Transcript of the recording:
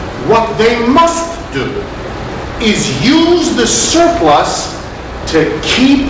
what they must do, is use the surplus to keep